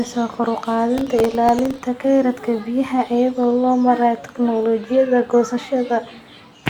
caawisaa kor u qaadida ilaalinta khayraadka biyaha iyada oo loo marayo tignoolajiyada goosashada